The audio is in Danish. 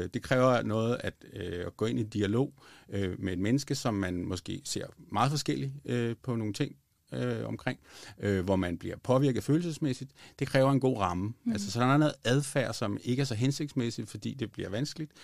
det kræver noget at, øh, at gå ind i dialog øh, med et menneske, som man måske ser meget forskelligt øh, på nogle ting øh, omkring, øh, hvor man bliver påvirket følelsesmæssigt, det kræver en god ramme. Mm. Altså, så der er noget adfærd, som ikke er så hensigtsmæssigt, fordi det bliver vanskeligt,